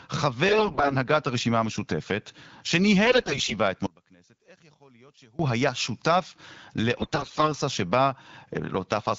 חבר בהנהגת הרשימה המשותפת, שניהל את הישיבה אתמול בכנסת, איך יכול להיות שהוא היה שותף לאותה פארסה שבה, לאותה פארסה